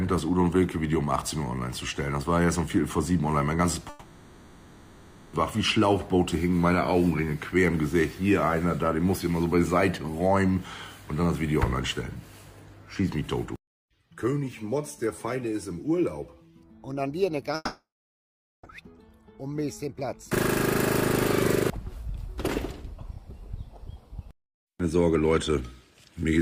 das Udo und Wilke Video um 18 Uhr online zu stellen. Das war jetzt um Viertel vor sieben online. Mein ganzes Post aufgewacht, wie Schlauchboote hingen meine Augenringe quer im Gesicht. Hier einer da, den muss ich immer so beiseite räumen und dann das Video online stellen. Schieß mich tot. du. König Motz, der Feinde ist im Urlaub. Und an dir eine ganz Um mich den Platz. Keine Sorge, Leute. Mir